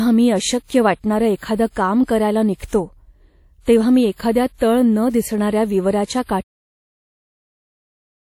मी अशक्य वाटणारं एखादं काम करायला निघतो तेव्हा मी एखाद्या तळ न दिसणाऱ्या विवराच्या काठावर उभा आहे असं